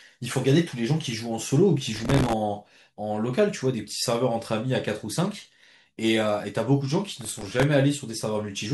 il faut regarder tous les gens qui jouent en solo ou qui jouent même en, en local, tu vois, des petits serveurs entre amis à 4 ou 5. Et euh, et t'as beaucoup de gens qui ne sont jamais allés sur des serveurs multijoueurs